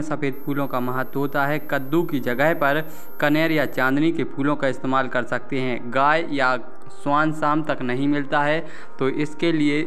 सफ़ेद फूलों का महत्व होता है कद्दू की जगह पर कनेर या चांदनी के फूलों का इस्तेमाल कर सकते हैं गाय या स्वान शाम तक नहीं मिलता है तो इसके लिए